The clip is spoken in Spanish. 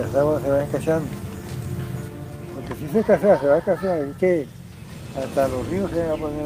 las aguas se van escaseando. Porque si se escasea, se va a escasear. Es que hasta los ríos se van a poner